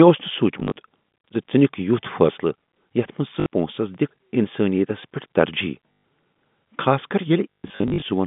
مےٚ اوس نہٕ سونچمت زِ ژٕ نِکھ یُتھ فٲصلہٕ یتھ منٛز ژٕ پونسس دِکھ انسٲنیتس پیٹھ ترجیح، خاص کر ییلِہ انسٲنی زوون